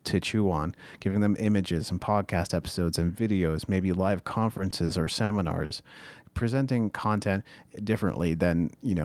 to chew on, giving them images and podcast episodes and videos, maybe live conferences or seminars, presenting content differently than, you know,